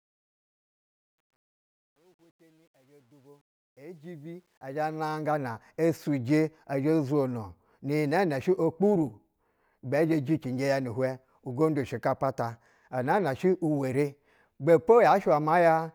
a hwɛ ɛ shapa otulona ye hwetani ɛzha dubo ejibi ɛ nangana e suje ɛzhɛ zwono ni yi nɛɛnɛ shɛ okpuru ɛzhɛ eticinjɛ ya ni hwɛ ugondu shɛkapa ta unaa na shɛ ewere ibɛpo yashɛ uwɛ ma ya